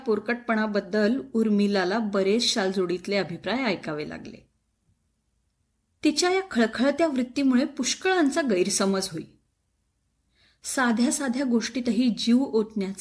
पोरकटपणाबद्दल उर्मिलाला बरेच शालजोडीतले अभिप्राय ऐकावे लागले तिच्या या खळखळत्या वृत्तीमुळे पुष्कळांचा गैरसमज होई साध्या साध्या गोष्टीतही जीव ओतण्याचा